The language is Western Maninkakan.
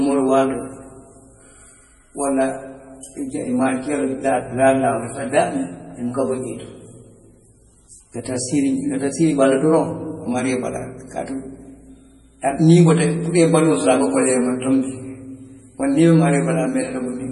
domori waatoo walla dulaa woo dulaa daamiŋ i buka bo jee to, i ka tara siiriŋ i ka tara siiriŋ i bala doroŋ, i maario bala kaatu niŋ i bota puru i ye baluo soto a ka koleyaa i ma tonbii bari niŋ i be siiriŋ i maario bala a meeta domondiŋ